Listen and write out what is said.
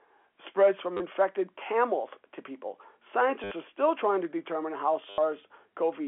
spreads from infected camels to people. Scientists are still trying to determine how SARS CoV